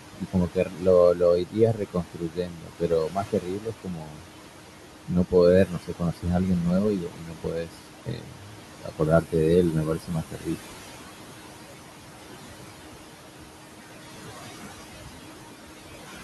Y como que lo, lo irías reconstruyendo, pero más terrible es como no poder, no sé, conoces a alguien nuevo y, y no podés eh, acordarte de él, me parece más terrible.